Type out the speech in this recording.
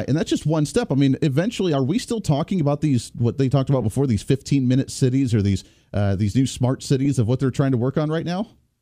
And that's just one step. I mean, eventually, are we still talking about these, what they talked about before, these 15 minute cities or these, uh, these new smart cities of what they're trying to work on right now?